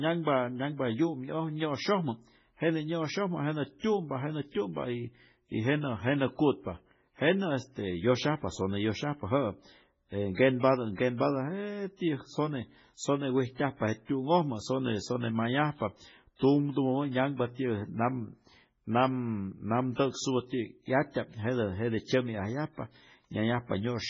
nyanhpa nyanhpa yu'mi'oj nyo'syojmä, jenä' nyo'syojmä jenä tyu'mpa jenä tyu'mpa y jenä jenä ku'tpa, jenä este yosyajpa, sone yosyajpa jä'a, e nkenpatä nkenpatä j ti'yäk sone sone wijtyajap je tyu'nhojmä, sone sone mayajpa tumtumäpä nyanhpa ti'yäk nam nam namtä'ksupä ti'yäk 'yatya'p jete jete tzyämi'ajyajpa, nyayajpa nyo'syojmä